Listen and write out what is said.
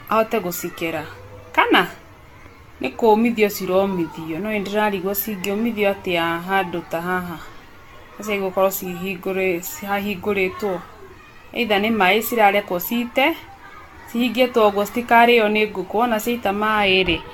ahote gũcikera. Kana, nĩ kũũmithio ciromithio, no nĩndĩrarigwo cingĩũmithio atĩa handũ ta haha, na ciagĩrĩirwo gũkorwo hahingũrĩtwo? Either nĩ maaĩ cirarekwo ciite, cihingĩtwo ũguo citikarĩo ni ngũkũ, wona ciaita maaĩ rĩ,